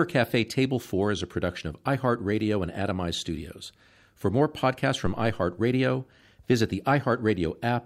Cafe Table 4 is a production of iHeartRadio and Atomize Studios. For more podcasts from iHeartRadio, visit the iHeartRadio app,